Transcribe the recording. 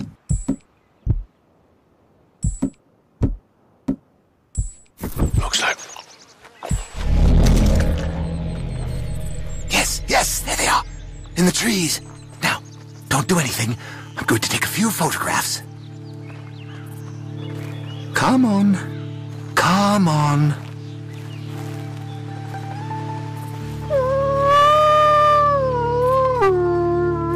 Looks like. Yes, yes, there they are. In the trees. Now, don't do anything. I'm going to take a few photographs. Come on. Come on.